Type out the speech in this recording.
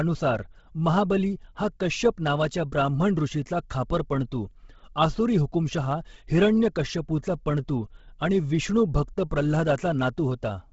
धर्मानुसार, महाबली हा कश्यप नावाच्या ब्राह्मण ऋषीचा खापर पणतू, आसुरी हुकूमशहा हिरण्यकश्यपूचा पणतू आणि विष्णू भक्त प्रह्लादाचा नातू होता.